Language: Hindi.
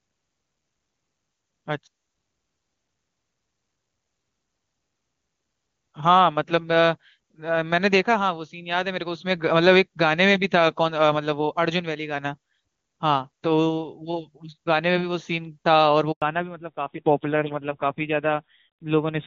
अच्छा हाँ मतलब अ, अ, मैंने देखा हाँ वो सीन याद है मेरे को उसमें ग- मतलब एक गाने में भी था कौन अ, मतलब वो अर्जुन वैली गाना हाँ तो वो उस गाने में भी वो सीन था और वो गाना भी मतलब काफी पॉपुलर मतलब काफी ज्यादा लोगों ने